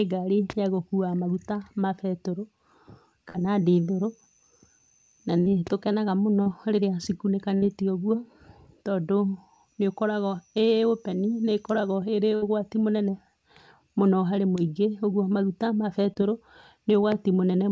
ngari ya gũkua maguta ma betũrũ kana ndithũrũ, na nĩ tũkenaga mũno rĩrĩa cikunĩkanĩtio ũguo tondũ nĩ ũkoragwo, ĩ open, nĩ ĩkoragwo ĩrĩ ũgwati mũnene mũno harĩ mũingĩ. Ũguo maguta ma betũrũ nĩ ũgwati mũnene